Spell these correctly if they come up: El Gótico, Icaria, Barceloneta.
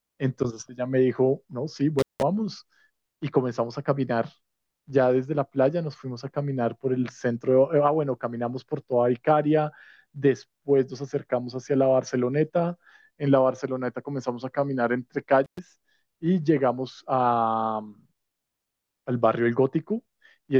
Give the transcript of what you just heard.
Entonces ella me dijo, no, sí, bueno, vamos. Y comenzamos a caminar. Ya desde la playa nos fuimos a caminar por el centro, eh, ah, bueno, caminamos por toda Icaria, después nos acercamos hacia la Barceloneta, en la Barceloneta comenzamos a caminar entre calles y llegamos a, al barrio El Gótico y